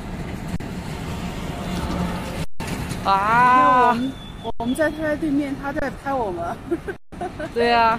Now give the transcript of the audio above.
啊！我们在他对面，他在拍我们。对啊，